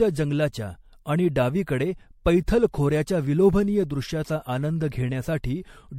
जंगलाच्या आणि डावीकडे पैथल खोऱ्याच्या विलोभनीय दृश्याचा आनंद घेण्यासाठी